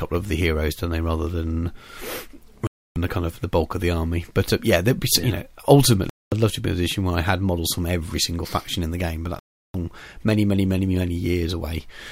couple of the heroes, don't they? Rather than rather than the kind of the bulk of the army. But uh, yeah, there'd be you know ultimately I'd love to be in a position where I had models from every single faction in the game, but that's long, many, many, many, many years away.